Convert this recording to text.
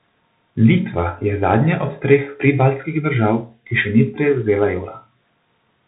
Litva je zadnja od treh pribaltskih držav, ki še ni prevzela evra.